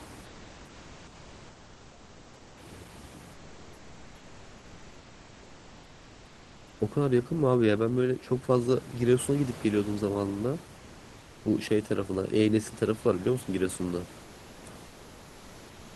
O kadar yakın mı abi ya? Ben böyle çok fazla Giresun'a gidip geliyordum zamanında. Bu şey tarafına. E-Nesil tarafı var biliyor musun Giresun'da?